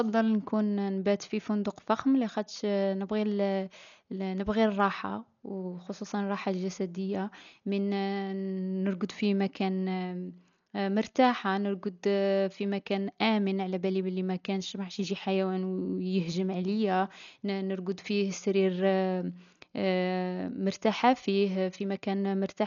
نفضّل كون نبات في فندق فخم لاخاطش نبغي الراحة و خصوصا الراحة الجسدية. من ن-نرقد في مكان مرتاحة، نرقد في مكان آمن علابالي بلي ماكانش باش يجي حيوان يهجم عليا. ن-نرقد في سرير مرتاحة فيه، في مكان مرتاحة